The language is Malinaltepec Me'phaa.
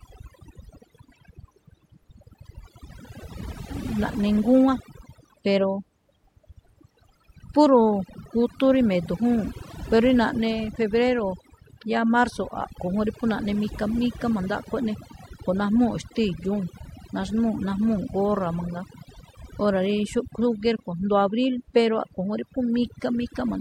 naꞌne ngúwán, pero puro kutóon rí me̱do̱ júwúu̱nꞌ, pero rí naꞌne febrero, yáá marzo, a̱ꞌkho̱ juun rí phú naꞌne mika, mika ma̱ndaꞌkho eꞌne, a̱ꞌkho̱ najmúu̱ xtédxúu̱n, najmúu̱, najmúu̱ gorra mangaa. Óra̱ rí xúꞌkho̱ xúgíí rúꞌkho̱ ajndo abril, pero aꞌkho̱ juun rí phú mika, mika